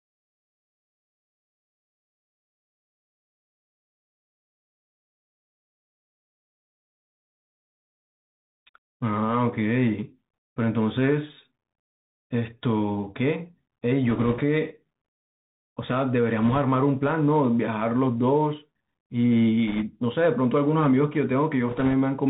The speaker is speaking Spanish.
Ah, ok. Pero entonces, esto, ¿qué? Ey, yo creo que O sea, deberíamos armar un plan, ¿no? Viajar los dos y, no sé, de pronto algunos amigos que yo tengo que ellos también me han